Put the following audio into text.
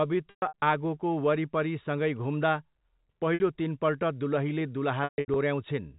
पवित्र आगोको वरिपरि सँगै घुम्दा पहिलो तिनपल्ट दुलहीले दुलहालाई डोऱ्याउँछिन्।